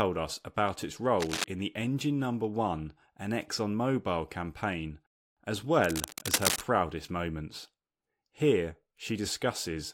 told us about its role in the Engine Number One and ExxonMobil campaign, as well as her proudest moments. Here, she discusses